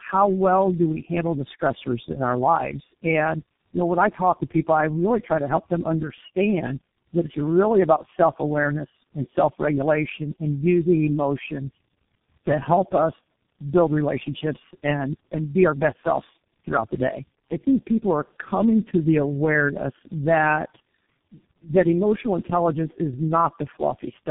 how well do we handle the stressors in our lives. And, you know, when I talk to people, I really try to help them understand that it's really about self awareness and self regulation and using emotions to help us build relationships and, and be our best selves throughout the day. I think people are coming to the awareness that that emotional intelligence is not the fluffy